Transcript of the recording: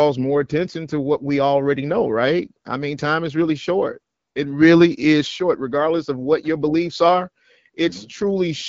more attention to what we already know, right? I mean, time is really short. It really is short, regardless of what your beliefs are. It's mm-hmm. truly